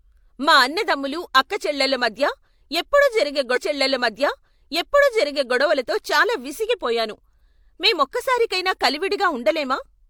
మా అన్నదమ్ములు, అక్కచెల్లెళ్ళ మధ్య ఎప్పుడూ జరిగే గొడవలతో చాలా విసిగిపోయాను. మేం ఒక్కసారికైనా కలివిడిగా ఉండలేమా?